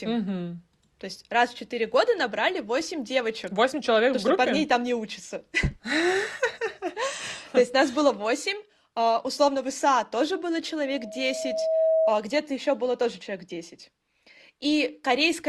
Mm-hmm. То есть раз в 4 года набрали 8 девочек. 8 человек потому в группе? Потому Что парней там не учатся. То есть нас было 8. А, условно, в ИСА тоже было человек 10. А, где-то еще было тоже человек 10. И корейское